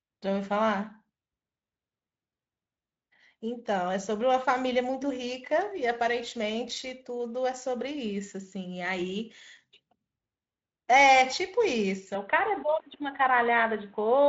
Já ouviu falar? Então, é sobre uma família muito rica e aparentemente tudo é sobre isso, assim. E aí É, tipo isso. O cara é dono de uma caralhada de